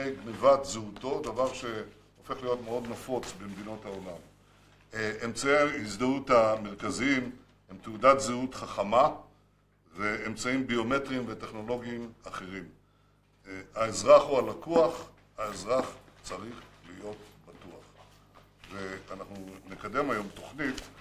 גניבת זהותו, דבר שהופך להיות מאוד נפוץ במדינות העולם. אה, אמצעי ההזדהות המרכזיים הם תעודת זהות חכמה ואמצעים ביומטריים וטכנולוגיים אחרים. אה, האזרח הוא הלקוח, האזרח צריך להיות בטוח. ואנחנו נקדם היום תוכנית